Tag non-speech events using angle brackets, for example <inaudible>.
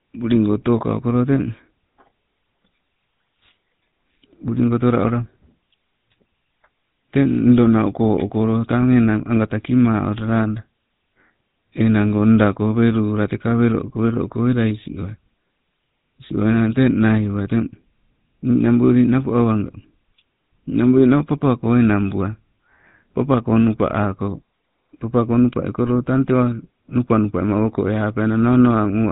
Bulingo tokaukolo teng, <noise> bulingo tokaukolo, teng bulingo tola ula ndoo nau ko ukolo tang enang agata kima ula lada enango ndaa welu ula teka welo uku, welo uku wela isi uwai. Isi owainang teng nai uwai teng ninabuli napo awaga. Ninabuli napo papako enong buai, nopa ako, papako nopa ekolo tang teewa, nopa nopa ema woko eai apeai ano ang uwa